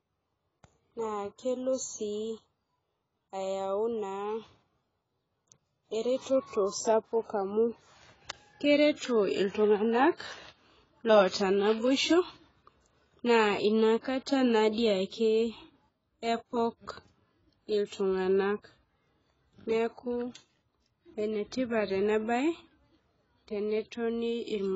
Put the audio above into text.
naa kelo sii ayau naa ereteto sapuk amuu kereto iltung'ana loota naboisho naa inakataa nadii ake epok iltung'anak. Neeku ene tipat ena bae tenetonu